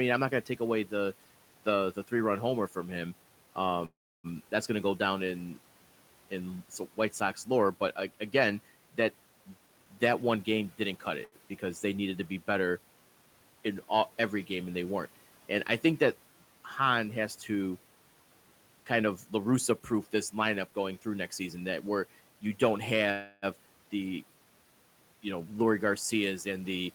mean, I'm not going to take away the the the three-run homer from him. Um that's going to go down in in White Sox lore, but uh, again, that that one game didn't cut it because they needed to be better in all, every game and they weren't. And I think that Hahn has to kind of La Russa proof this lineup going through next season that where you don't have the you know Leury Garcias and the